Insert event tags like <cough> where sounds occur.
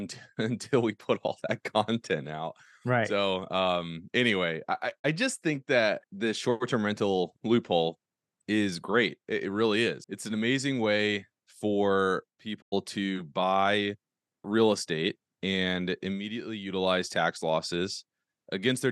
until, <laughs> until we put all that content out. Right. So um anyway, I, I just think that the short term rental loophole is great. It, it really is. It's an amazing way for people to buy real estate and immediately utilize tax losses against their